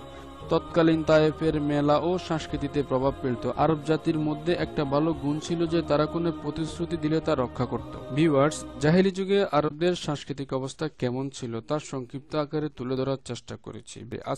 তৎকালীন তায়েফের মেলা ও সংস্কৃতিতে প্রভাব ফেলত আরব জাতির মধ্যে একটা ভালো গুণ ছিল যে তারা কোনো প্রতিশ্রুতি দিলে তা রক্ষা করত ভিওয়ার্স জাহিলি যুগে আরবদের সাংস্কৃতিক অবস্থা কেমন ছিল তার সংক্ষিপ্ত আকারে তুলে ধরার চেষ্টা করেছি